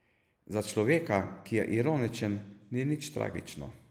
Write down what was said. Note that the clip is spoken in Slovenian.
Za človeka, ki je ironičen, ni nič tragično.